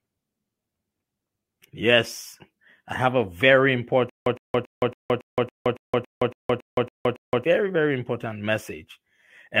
Yes, I have a very important very, very important message. And